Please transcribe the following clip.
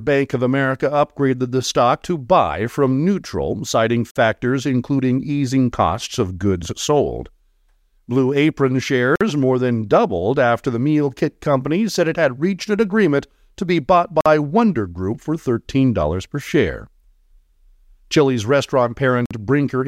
Bank of America upgraded the stock to buy from neutral, citing factors including easing costs of goods sold. Blue Apron shares more than doubled after the meal kit company said it had reached an agreement to be bought by Wonder Group for $13 per share. Chili's restaurant parent Brinker